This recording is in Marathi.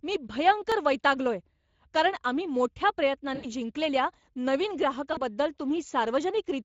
मी भयंकर वैतागलोय कारण आम्ही मोठ्या प्रयत्नांनी जिंकलेल्या नवीन ग्राहकाबद्दल तुम्ही सार्वजनिकरित्या